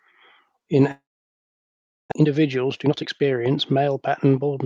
In individuals do not experience male-pattern baldness.